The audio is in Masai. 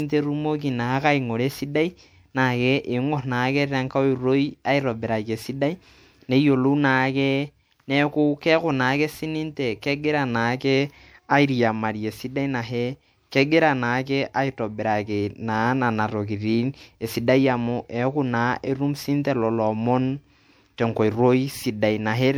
siinje naake etumoki aing'ura esidai naake ing'or naake tenkai oitoi aitobiraki esidai neyolou naake neeku keeku naake sininje kegira naake ariamari esidai anashe kegira naake aitobiraki naa nana tokitin esidai amu eeku naa etum sinje lelo omon tenkoitoi sidai. Anashe